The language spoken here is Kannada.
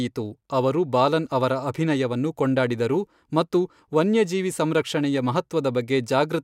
ಪಡೆಯಿತು, ಅವರು ಬಾಲನ್ ಅವರ ಅಭಿನಯವನ್ನು ಕೊಂಡಾಡಿದರು ಮತ್ತು ವನ್ಯಜೀವಿ ಸಂರಕ್ಷಣೆಯ ಮಹತ್ವದ ಬಗ್ಗೆ ಜಾಗೃತಿ